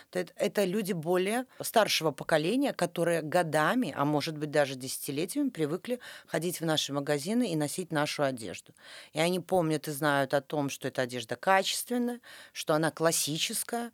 Это люди более старшего поколения, которые годами, а может быть даже десятилетиями привыкли ходить в наши магазины и носить нашу одежду. И они помнят и знают о том, что эта одежда качественная, что она классическая.